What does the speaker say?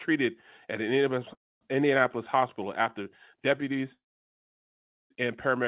treated at an Indianapolis hospital after deputies and paramedics